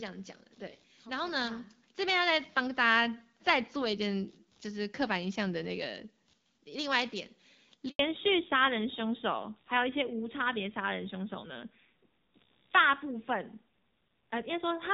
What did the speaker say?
这样讲的。对，然后呢，这边要再帮大家再做一件就是刻板印象的那个另外一点。连续杀人凶手，还有一些无差别杀人凶手呢，大部分，呃，应该说他